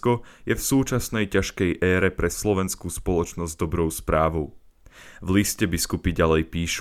je v súčasnej ťažkej ére pre slovenskú spoločnosť dobrou správou. V liste biskupy ďalej píšu